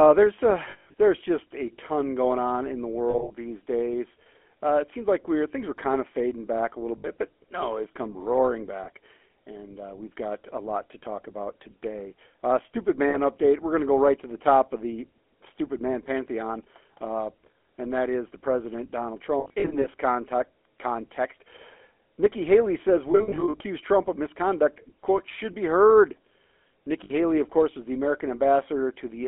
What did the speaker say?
there's, uh, there's just a ton going on in the world these days. Uh, it seems like we are things were kind of fading back a little bit, but no, they've come roaring back. And uh, we've got a lot to talk about today. Uh, stupid Man update. We're going to go right to the top of the Stupid Man pantheon, uh, and that is the President Donald Trump in this context. Nikki Haley says women who accuse Trump of misconduct, quote, should be heard. Nikki Haley, of course, is the American ambassador to the